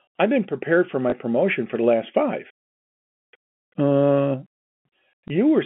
I've been prepared for my promotion for the last five. Uh, you were